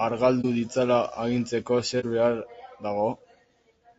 argaldu ditzala agintzeko zer behar dago?